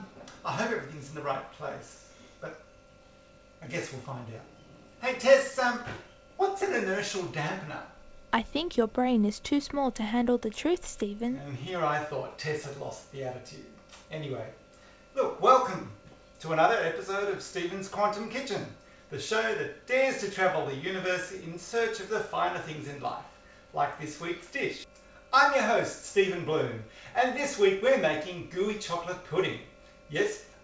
I hope everything's in the right place, but I guess we'll find out. Hey Tess, um, what's an inertial dampener? I think your brain is too small to handle the truth, Steven. And here I thought Tess had lost the attitude. Anyway, look, welcome to another episode of Steven's Quantum Qitchen, the show that dares to travel the universe in search of the finer things in life, like this week's dish. I'm your host, Steven Bloom, and this week we're making gooey chocolate pudding. Yes,